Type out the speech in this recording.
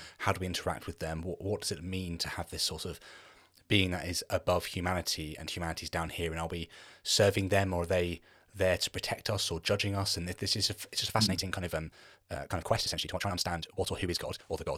Mm-hmm. How do we interact with them? What, what does it mean to have this sort of being that is above humanity and humanity's down here? And are we serving them or are they there to protect us or judging us. And this is a, it's just a hmm. fascinating mm. kind of um, uh, kind of quest essentially to try and understand what or who is God or the gods